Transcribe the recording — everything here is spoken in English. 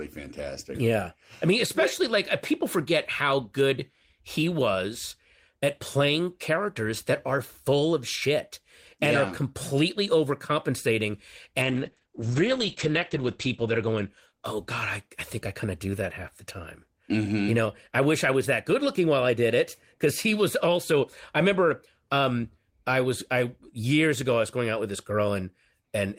fantastic. Yeah. I mean, especially like uh, people forget how good he was at playing characters that are full of shit and yeah. are completely overcompensating and really connected with people that are going, oh God, I, I think I kind of do that half the time. Mm-hmm. You know, I wish I was that good looking while I did it because he was also. I remember um, I was I years ago I was going out with this girl and and